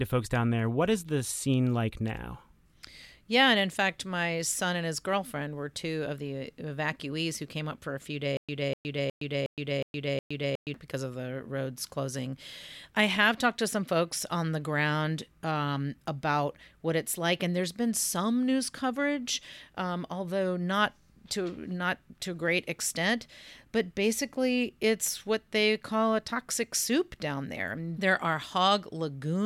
to folks down there. What is the scene like now? Yeah, and in fact, my son and his girlfriend were two of the evacuees who came up for a few days because of the roads closing. I have talked to some folks on the ground um, about what it's like, and there's been some news coverage, um, although not to not to a great extent, but basically it's what they call a toxic soup down there. There are hog lagoons